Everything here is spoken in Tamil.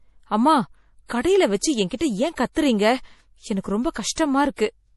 அம்மா! கடையில வச்சு என்கிட்ட ஏன் கத்துறீங்க, எனக்கு ரொம்ப கஷ்டமா இருக்கு.